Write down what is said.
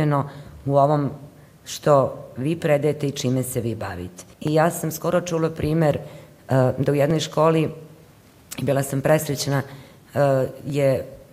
u ovom što vi predajete i čime se vi bavite. I ja sam skoro čula primer e, da u jednoj školi, bila sam presrećna, e, je